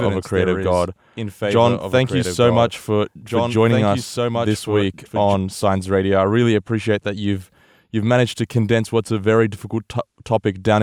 evidence there is in favor of a creative God. John, thank you so much for, for joining us this week on Science Radio. I really appreciate that you've you've managed to condense what's a very difficult topic down